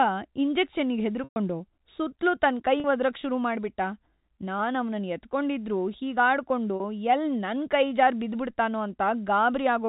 ಇಂಜೆಕ್ಷನ್ನಿಗ್ ಹೆದ್ರುರ್ಕೊಂಡು ಸುತ್ಲೂ ತನ್‌ ಕೈ ವದ್ರೋಕ್‌ ಶುರುಮಾಡ್ಬಿಟ್ಟ, ನಾನ್‌ ಅವ್ನನ್ನ ಎತ್ಕೊಂಡಿದ್ರೂ ಹೀಗಾಡ್ಕೊಂಡು ಎಲ್ಲ್‌ ನನ್‌ ಕೈ ಜಾರ್ ಬಿದ್ಬಿಡ್ತಾನೋ ಅಂತ ಗಾಬ್ರಿ